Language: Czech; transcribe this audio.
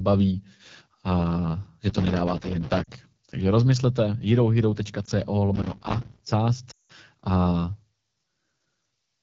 baví a že to nedáváte jen tak. Takže rozmyslete herohero.co lomeno a cást a